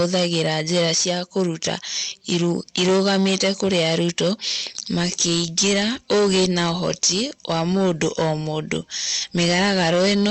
mahũthagĩra njĩra cia kũruta iru, irũgamite kũrĩ arutwo, makĩngĩra ũgĩ na ũhoti wa mũndũ o mũndũ, mĩgaragaro ĩno